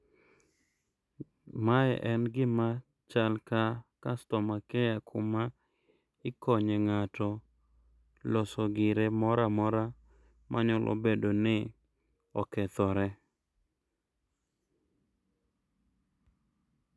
Mae en gima chal ka customer care kuma ikonye ng'ato loso gire moramora manya bedo ni okethore